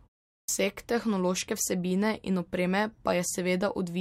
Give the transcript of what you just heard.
Obseg tehnološke vsebine in opreme pa je seveda